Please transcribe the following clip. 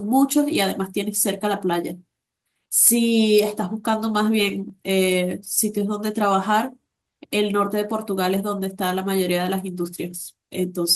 muchos y además tienes cerca la playa. Si estás buscando más bien eh, sitios donde trabajar, el norte de Portugal es donde está la mayoría de las industrias. Entonces,